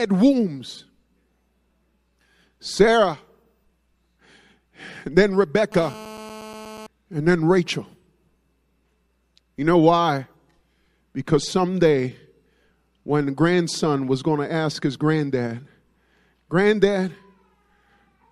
wombs Sarah, then Rebecca, and then Rachel. You know why? Because someday, when grandson was going to ask his granddad, Granddad,